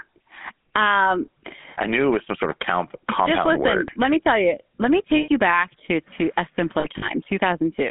Um, I knew it was some sort of comp- compound Just listen. Word. Let me tell you. Let me take you back to to a simpler time, 2002.